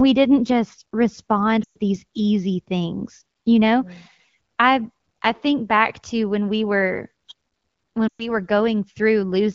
we didn't just respond these easy things, you know? Mm-hmm. I I think back to when we were when were going through losing